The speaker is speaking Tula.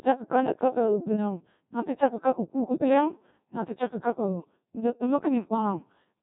chakikakun, nan chakuku binangu, nan ti chakukaku lo kituleng nan ti chakikaku timi kini kwan,